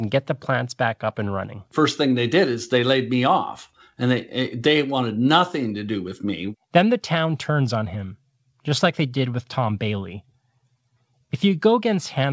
and get the plants back up and running. First thing they did is they laid me off, and they eh, they wanted nothing to do with me. Then the town turns on him, just like they did with Tom Bailey. If you go against